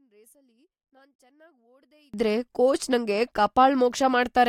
ರೇಸಲ್ಲಿ ನಾನ್ ಚೆನ್ನಾಗ್ ಓಡ್ದೇ ಇದ್ರೆ ಕೋಚ್ ನಂಗೆ ಕಪಾಳಮೋಕ್ಷ ಮಾಡ್ತಾರೆ.